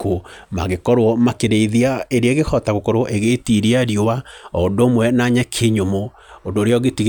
mangĩkorwo makĩrĩithia ĩrĩa ĩngĩhota gũkorwo ĩgĩtiria rĩũwa, o ũndũ ũmwe na nyeki nyũmũ, ũndũ ũrĩa ũngĩtigĩrĩra